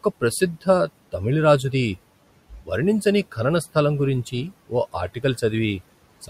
ఒక ప్రసిద్ధ తమిళ రాజుది వర్ణించని ఖనన స్థలం గురించి ఓ ఆర్టికల్ చదివి